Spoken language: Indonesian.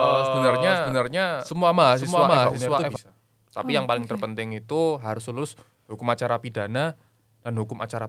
uh, sebenarnya semua mahasiswa Eva Uner itu bisa. Tapi oh, yang paling okay. terpenting itu harus lulus hukum acara pidana dan hukum acara